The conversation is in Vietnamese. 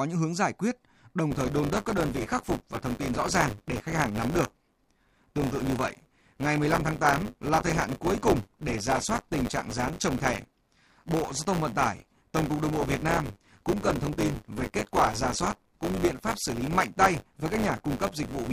những hướng giải quyết, đồng thời đôn đốc các đơn vị khắc phục và thông tin rõ ràng để khách hàng nắm được. Tương tự như vậy, ngày 15 tháng 8 là thời hạn cuối cùng để ra soát tình trạng dán trồng thẻ. Bộ Giao thông Vận tải, Tổng cục Đường bộ Việt Nam cũng cần thông tin về kết quả ra soát cũng như biện pháp xử lý mạnh tay với các nhà cung cấp dịch vụ vi